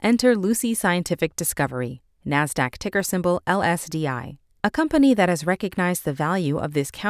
Enter Lucy Scientific Discovery, NASDAQ ticker symbol LSDI, a company that has recognized the value of this